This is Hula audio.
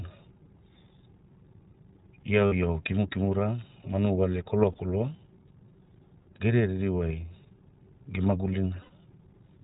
Iauiau kimu kimura, manu wale koloa koloa, geria ririwa, ge magulina,